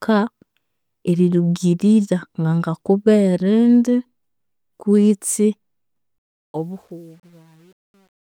erirugirira ngangakubeghere indi, kwitsi obuhughu bwayi thunaghu